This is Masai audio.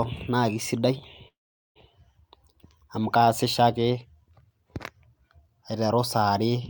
naake sidai amu kaasisho ake aiteru saa are